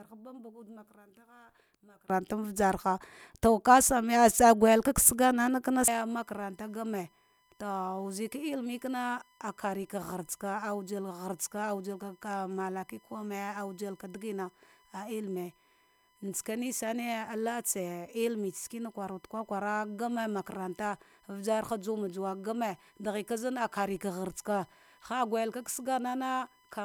bambawude ujarha mavarata hanujarha, emakarata gane awuzeka ilmekana aka rika ghartsaka awujelka malaki kamai awujelka digina, ah ihme mtsanisan la ata ihme tsa skone kukwara kwaymakarata ujar ha jama juwa game, daghenzane akanka har ghatsaka ha gulu ka sa ganana kagha